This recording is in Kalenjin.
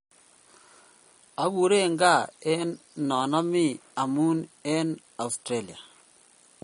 Aguren gaa en non ami amun en australia.